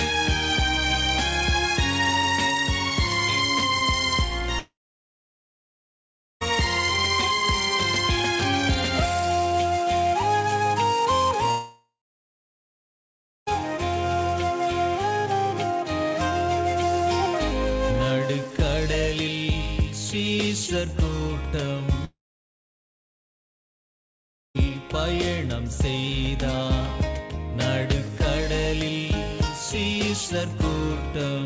கூட்டம் பயணம் செய்தார் நடுக்கடலில் சீசர் கூட்டம்